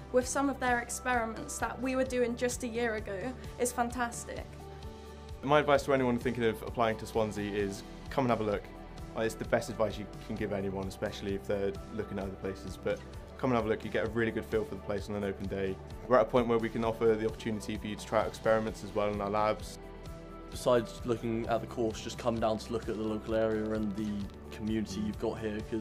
with some of their experiments that we were doing just a year ago is fantastic. My advice to anyone thinking of applying to Swansea is come and have a look. It's the best advice you can give anyone, especially if they're looking at other places. But come and have a look, you get a really good feel for the place on an open day. We're at a point where we can offer the opportunity for you to try out experiments as well in our labs besides looking at the course, just come down to look at the local area and the community you've got here because